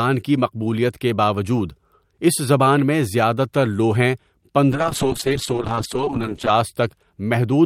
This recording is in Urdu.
کی مقبولیت کے باوجود اس زبان میں زیادہ تر لوحیں پندرہ سو سے سولہ سو انچاس تک محدود